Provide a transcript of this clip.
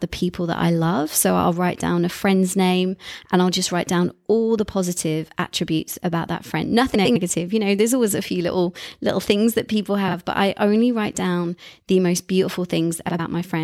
the people that I love. So I'll write down a friend's name and I'll just write down all the positive attributes about that friend. Nothing negative. You know, there's always a few little little things that people have, but I only write down the most beautiful things about my friend.